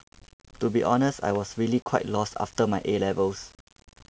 to be honest I was really quite lost after my A levels